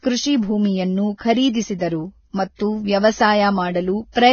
ಕೃಷಿ ಭೂಮಿಯನ್ನು ಖರೀದಿಸಿದರು ಮತ್ತು ವ್ಯವಸಾಯ ಮಾಡಲು